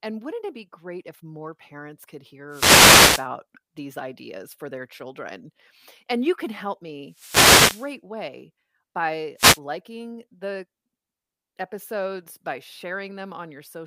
And wouldn't it be great if more parents could hear more about these ideas for their children? And you can help me in a great way by liking the episodes, by sharing them on your social